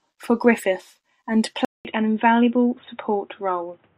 for Griffith and played an invaluable support role.